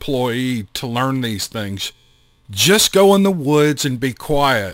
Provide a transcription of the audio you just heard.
employee to learn these things. Just go in the woods and be quiet.